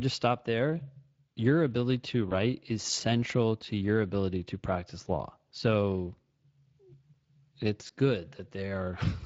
just stop there. Your ability to write is central to your ability to practice law. So it's good that they are